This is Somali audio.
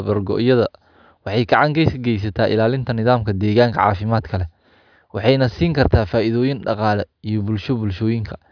dabar gooyadha waxey gacan kageysaneysata ilalinta nidhamka deeganka cafimaadka leh waxeyna siin karta faidhoyin daqale iyo bulsho bulshoyinka